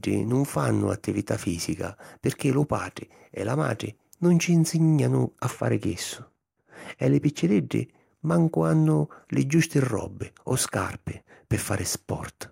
nun fannu attività fìsica pirchì lu patri e la matri nun ci nsìgnanu a fari chissu, e li picciriddi mancu hannu li giusti robbi o scarpi pi fari sport.